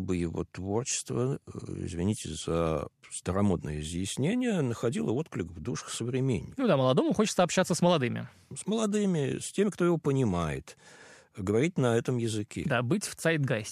его творчество, э, извините за старомодное изъяснение, находило отклик в душах современников. Ну да, молодому хочется общаться с молодыми. С молодыми, с теми, кто его понимает, говорить на этом языке. Да, быть в цайтгайсте.